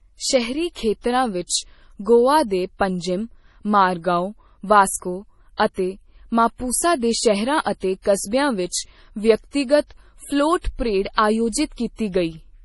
ਸ਼ਹਿਰੀ ਖੇਤਰਾਂ ਵਿੱਚ, ਗੋਆ ਦੇ ਪੰਜਿਮ, ਮਾਰਗਾਓ, ਵਾਸਕੋ ਅਤੇ ਮਾਪੁਸਾ ਦੇ ਸ਼ਹਿਰਾਂ ਅਤੇ ਕਸਬਿਆਂ ਵਿੱਚ ਵਿਅਕਤੀਗਤ ਫਲੋਟ ਪਰੇਡ ਆਯੋਜਿਤ ਕੀਤੀ ਗਈ।